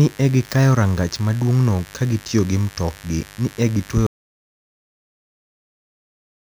ni e gikayo ranigach maduonig'no ka gitiyo gi mtokgi... ni e gitweyo